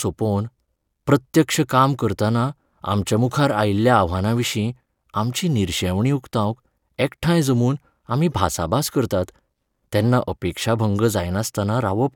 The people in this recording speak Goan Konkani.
सोंपोवन, प्रत्यक्ष काम करतना आमच्यामुखार आयिल्ल्या आव्हानांविशीं आमची निरशेवणी उक्तावंक एकठांय जमून आमी भासाभास करतात, तेन्ना अपेक्षाभंग जायनासतना रावप